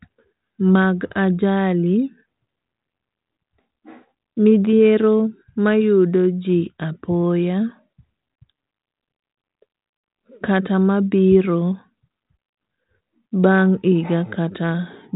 mag ajali, midhiero mayudo ji apoya, kata mabiro bang' higa kata